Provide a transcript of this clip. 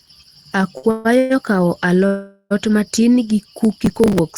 Akwayo kawo alot matin gi kuki kowuok